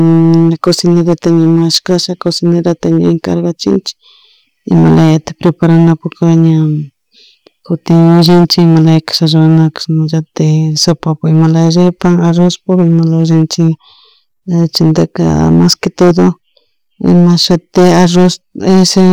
cocinerata ña mashkasha ña cocinerata ña encargachinchik imalatik preparanapuka ña kutin willanchi imalaya cashan rruna chashnallata sopapak imalaya ripam arrozpuk imalaya rruranchik chashnallatak chaymuntaka maske todo imashuti arroz he